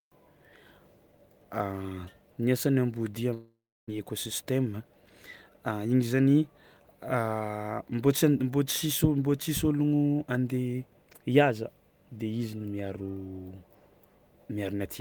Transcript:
Ny asan'ny amboadia ekôsistema igny zany mbô tsy n- mbô tsisy ô- mbô tsisy ôlogno andeha hihaza de izy no miaro miaro ny